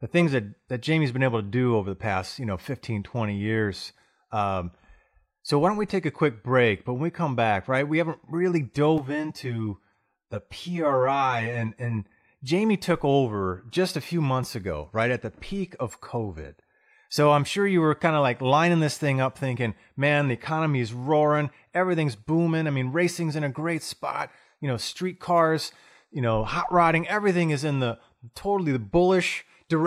The things that that Jamie's been able to do over the past you know 15, 20 years. Um, so why don't we take a quick break? But when we come back, right, we haven't really dove into the PRI and and Jamie took over just a few months ago, right at the peak of COVID. So I'm sure you were kind of like lining this thing up thinking, man, the economy is roaring, everything's booming. I mean, racing's in a great spot, you know, street cars, you know, hot rodding, everything is in the totally the bullish